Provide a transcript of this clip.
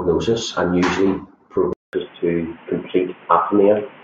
prognosis, and usually progresses to complete apnea.